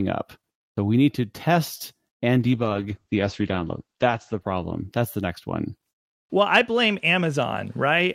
up. So we need to test and debug the S3 download. That's the problem. That's the next one. Well, I blame Amazon, right?